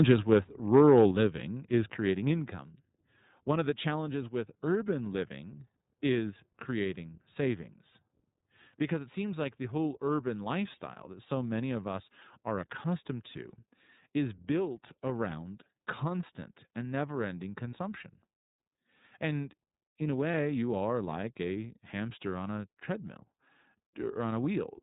with rural living is creating income. One of the challenges with urban living is creating savings. Because it seems like the whole urban lifestyle that so many of us are accustomed to is built around constant and never ending consumption. And in a way, you are like a hamster on a treadmill or on a wheel,